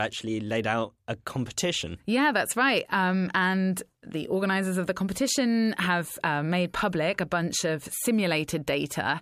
actually laid out a competition. Yeah, that's right. Um, and the organisers of the competition have uh, made public a bunch of simulated data